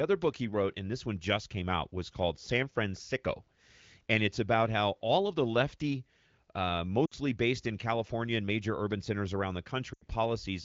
other book he wrote, and this one just came out, was called San Fransicko. And it's about how all of the lefty uh, mostly based in California and major urban centers around the country, policies